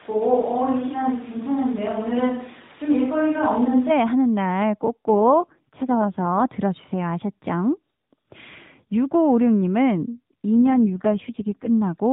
남고, 어, 요 시간 괜찮은데, 오늘은 좀 일거리가 없는데 하는 날 꼭꼭 찾아와서 들어주세요. 아셨죠? 6556님은 2년 육아 휴직이 끝나고